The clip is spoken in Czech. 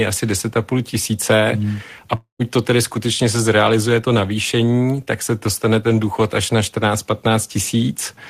je asi 10,5 tisíce mm. a to tedy skutečně se zrealizuje to navýšení, tak se to stane ten důchod až na 14-15 tisíc,